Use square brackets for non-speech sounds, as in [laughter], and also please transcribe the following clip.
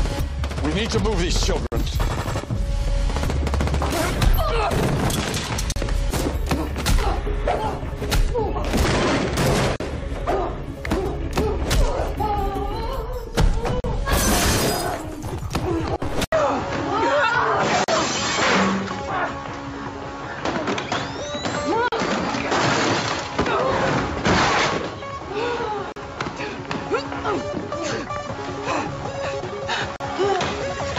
We need to move these children. Oh! [laughs]